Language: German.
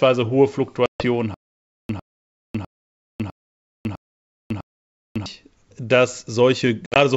hohe Fluktuationen ich, dass solche gerade so